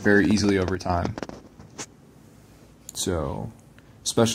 very easily over time. So especially